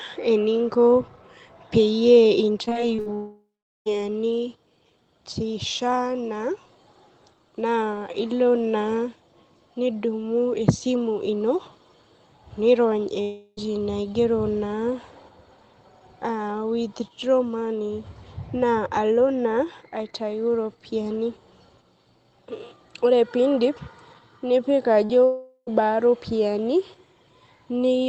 eninko peyie intayu iropiani ti SHA naa nirony naigero naa uh withdraw money naa alo naa aitayu iropiani ore pindip nipik ajo kebaa ropiani niyieu